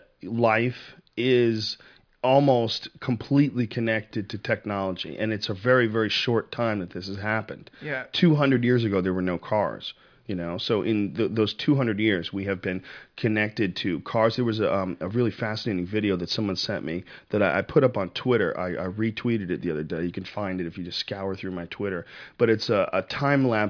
life is almost completely connected to technology and it's a very very short time that this has happened. Yeah. 200 years ago there were no cars you know so in those 200 years we have been connected to cars there was a, um, a really fascinating video that someone sent me that I, I put up on twitter I, I, retweeted it the other day you can find it if you just scour through my twitter but it's a, a time lapse